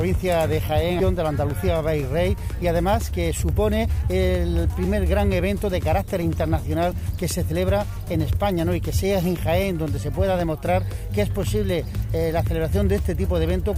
provincia de Jaén edición de la Andalucía Bay y además que supone el primer gran evento de carácter internacional que se celebra en España ¿no? y que sea en Jaén donde se pueda demostrar que es posible eh, la celebración de este tipo de evento